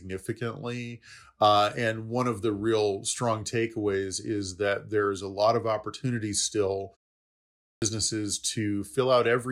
significantly. Uh, and one of the real strong takeaways is that there's a lot of opportunity still businesses to fill out every